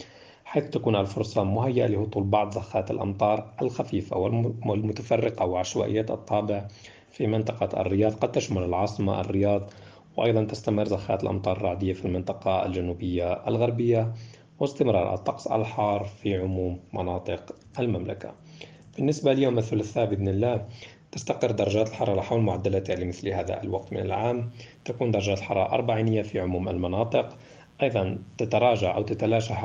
حيث تكون الفرصة مهيئة لهطول بعض زخات الأمطار الخفيفة والمتفرقة وعشوائية الطابع في منطقة الرياض قد تشمل العاصمة الرياض وأيضا تستمر زخات الأمطار الرعدية في المنطقة الجنوبية الغربية واستمرار الطقس الحار في عموم مناطق المملكة بالنسبة ليوم الثلاثاء بإذن الله تستقر درجات الحرارة حول معدلاتها لمثل يعني هذا الوقت من العام تكون درجات الحرارة أربعينية في عموم المناطق أيضا تتراجع أو تتلاشى